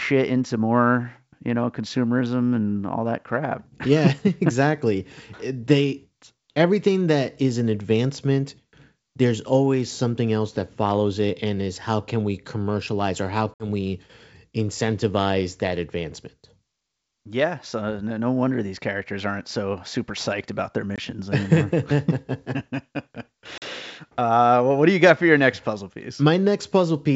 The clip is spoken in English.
shit into more you know consumerism and all that crap yeah exactly they everything that is an advancement there's always something else that follows it and is how can we commercialize or how can we incentivize that advancement yeah so uh, no, no wonder these characters aren't so super psyched about their missions anymore uh, well what do you got for your next puzzle piece my next puzzle piece